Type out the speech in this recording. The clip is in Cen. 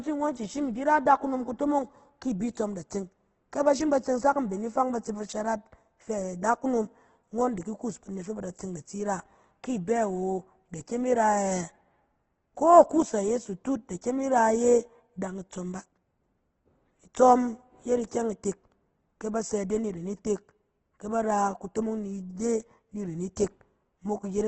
fi ngɔn tsin shim i di ra adakunom kutomong, ki i bi tsɔm da tseng. ke ba shim ba tse ni mben ifang, ba tsɛ ba shara ifɛ adakunom, ngɔn di ki kuus banet fɛ ba da tseng. da tsi i ra. Ki i bɛ wo, da kyem i ra yɛ? Ko ikuus ayeso atut, da kyem i ra ye dan itsɔm bà. Itsɔm yet ikyɛng itek, ke ba sɛ ide ni rèn itek, ke ba ra kutomong ni de ni rèn itek, mok iyerek